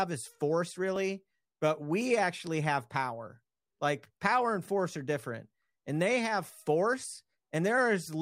is force, really, but we actually have power. Like power and force are different, and they have force, and there is